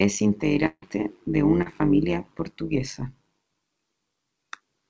Es integrante de una familia portuguesa.